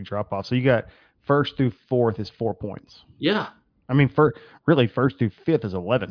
drop off. So you got first through fourth is four points. Yeah. I mean, for really, first through fifth is 11